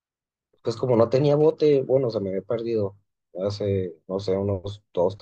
pues como no tenía bote, bueno, se me había perdido hace, no sé, unos dos,